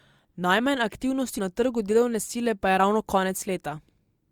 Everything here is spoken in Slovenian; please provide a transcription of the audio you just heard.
Najmanj aktivnosti na trgu delovne sile pa je ravno konec leta.